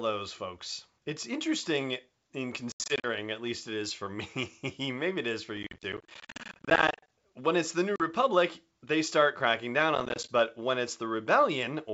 those folks. It's interesting in considering, at least it is for me, maybe it is for you too, that when it's the New Republic, they start cracking down on this, but when it's the rebellion,